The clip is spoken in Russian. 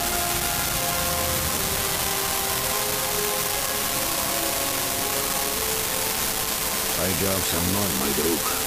Пойдем со мной, мой друг.